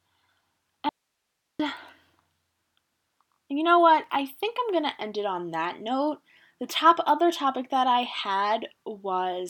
you know what? I think I'm going to end it on that note. The top other topic that I had was